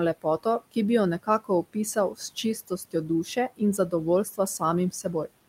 lepoto, ki bi jo nekako opisal s čistostjo duše in zadovoljstva s samim seboj.